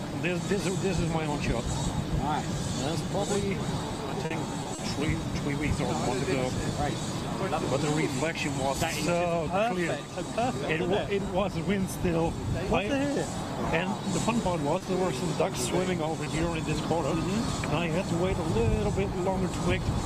This, this, this is my own shot. Nice. That's probably, I think, three, three weeks or a month ago. Right. But the reflection was so clear. So perfect, it, it, was wind still. What I, the heck? And the fun part was there were some ducks swimming over here in this corner. Mm-hmm. And I had to wait a little bit longer to make the